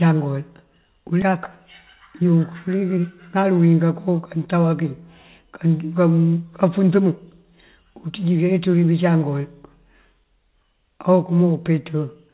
bëncang wël. Ulinc kak ŋal uwiŋ kanko kantawa kí kandun kakí afëtëmb unţí njí keenţúuri bëncang wul okëma umpet dël